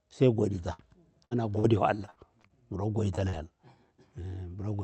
mu gode wa allah mbura goɗitu ala hyel